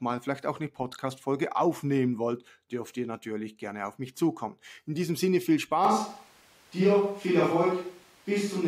mal vielleicht auch eine Podcast-Folge aufnehmen wollt, dürft ihr natürlich gerne auf mich zukommen. In diesem Sinne viel Spaß, dir viel Erfolg, bis zum